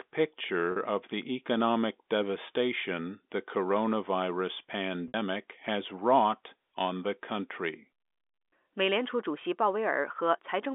picture of the economic devastation the coronavirus pandemic has wrought on the country. 美联储主席鲍威尔和财政